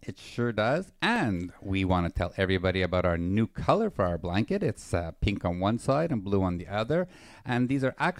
It sure does. And we want to tell everybody about our new color for our blanket. It's uh, pink on one side and blue on the other. And these are actually